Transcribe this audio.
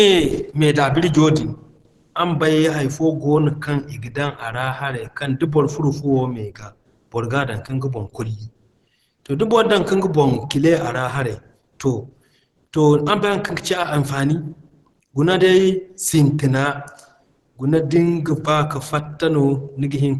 me me daabirjo din araŋ bay hay fo goono kaŋ i ga dan a ra haray kaŋ da boro furo Fuwo me ga, boro g'a dan kin ga boŋ kulli. To da boro dan kin ga boŋ kile a ra haray. To to araŋ bay haŋ kaŋ kaci a anfani, guna day sintina guna dinga ba ka fatta no niga hin